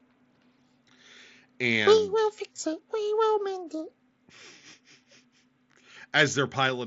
And we will fix it. We will mend it. As they're piloting